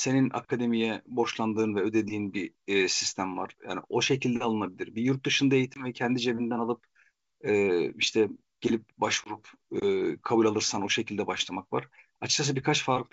senin akademiye borçlandığın ve ödediğin bir e, sistem var. Yani o şekilde alınabilir. Bir yurt dışında eğitimi kendi cebinden alıp e, işte gelip başvurup e, kabul alırsan o şekilde başlamak var. Açıkçası birkaç farklı